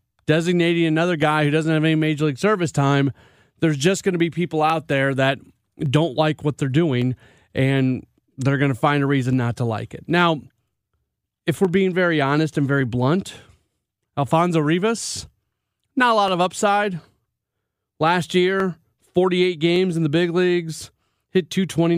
designating another guy who doesn't have any major league service time, there's just going to be people out there that don't like what they're doing and they're going to find a reason not to like it. Now, if we're being very honest and very blunt, Alfonso Rivas, not a lot of upside, Last year, 48 games in the big leagues, hit